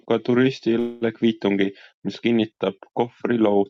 ka turistile kviitungi, mis kinnitab kohvri